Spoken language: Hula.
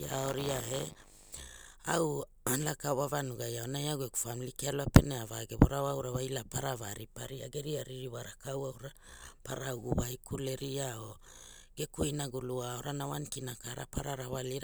auria eh au ana laka wa vanugai aunai au geku famili kea lua pene avagevora wa ila para varipa ria geria ririwa rakau aura para uga waikule ria or geku inagulu aorana wan kina kara para rawalira